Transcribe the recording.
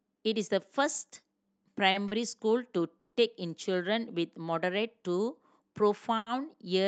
it is the first primary school to take in children with moderate to profound